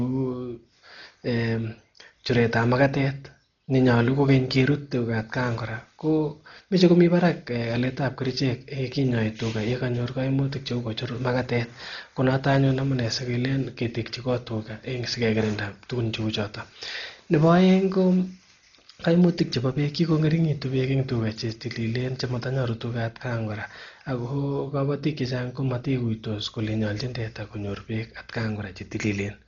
cheu churet ab makatet nenyolu kokeny kerut tuga atkantugul kora komichei komi barak alet ab kerichek ye kinyoi tuga yekanyor kaimutik cheu kochur makatet ko noto amune sikelen ketekchi loot tuga sikekirinda tukuk cheu choto nebo oeng' ko kaimutik chebo beek kikong'eringitu beek eng' chetililen chenyoru tuga atkankora ako kabatik chechang' komataikuitos kole nyoljin Tete konyoru beek atkan kora chetililen